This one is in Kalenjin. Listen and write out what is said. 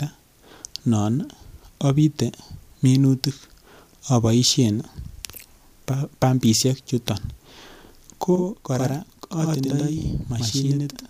non abite minutik aboishe bambishek chuto ko kora atindoi mashinit